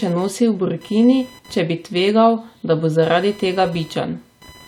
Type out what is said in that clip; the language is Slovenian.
še nosil burkini, če bi tvegal, da bo zaradi tega bičan?